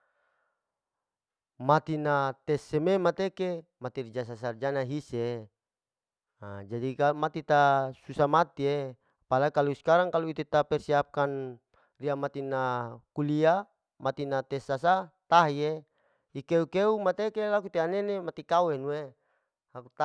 matina tes seme mateke matir ijasah sarjana hise'e, jaji kam mati ta susa mati'e, apa lai kalu skarang kalu ite ta persiapakan riya matina kulia, mati na tes sasa taha'e, ikeu keu mateke laku tehanene mati kawinu'e, laku